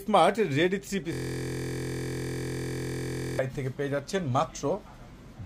smart ready three piece side থেকে পেয়ে যাচ্ছেন মাত্র